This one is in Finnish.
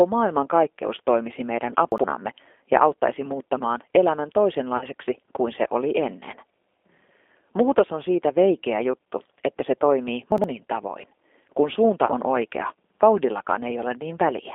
maailman kaikkeus toimisi meidän apunamme ja auttaisi muuttamaan elämän toisenlaiseksi kuin se oli ennen. Muutos on siitä veikeä juttu, että se toimii monin tavoin. Kun suunta on oikea, vauhdillakaan ei ole niin väliä.